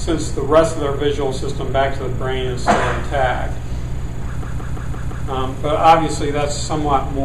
since the rest of their visual system back to the brain is still intact. Um, but obviously, that's somewhat